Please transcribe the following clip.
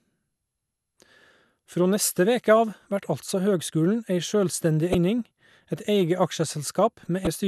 Frå neste veke av vert altså høgskulen ei sjølvstendig eining, eit eige aksjeselskap med eige